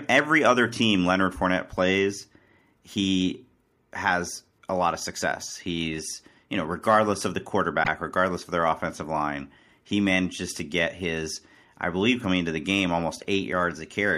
every other team Leonard Fournette plays, he has a lot of success. He's, you know, regardless of the quarterback, regardless of their offensive line, he manages to get his, I believe, coming into the game, almost eight yards a carry.